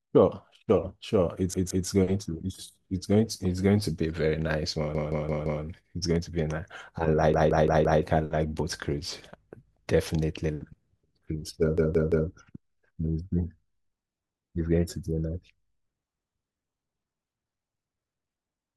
Sure, sure, sure. It's going to it's it's going to it's going to be a very nice one. It's going to be a nice. I like I like boat cruise. Definitely like cruise. So it's going it's going to be nice.